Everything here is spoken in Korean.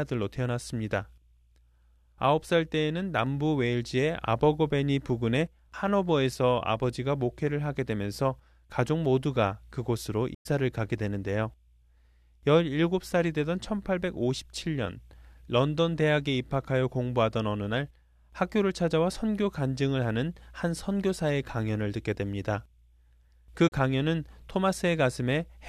아들로 태어났습니다. 9살 때에는 남부 웨일즈의 아버거베니 부근의 하노버에서 아버지가 목회를 하게 되면서 가족 모두가 그곳으로 이사를 가게 되는데요. 17살이 되던 1857년 런던 대학에 입학하여 공부하던 어느 날 학교를 찾아와 선교 간증을 하는 한 선교사의 강연을 듣게 됩니다. 그 강연은 토마스의 가슴에